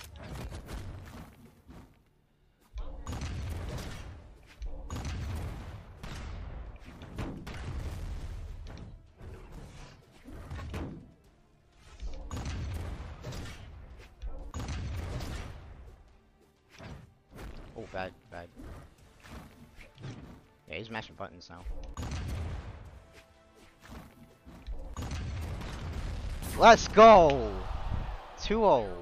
Oh, bad, bad. Yeah, he's mashing buttons now. Let's go! 2-0.